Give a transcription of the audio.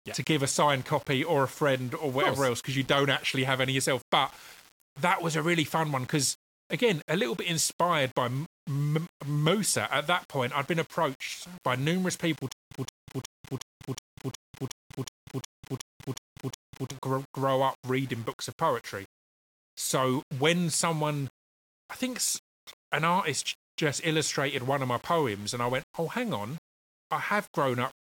yeah. to give a signed copy or a friend or whatever else because you don't actually have any yourself. But that was a really fun one because again, a little bit inspired by M- M- Musa at that point. I'd been approached okay. by numerous people to didn't gr- grow up reading books of poetry. So when someone, I think an artist just illustrated one of my poems, and I went, oh, hang on, I have grown up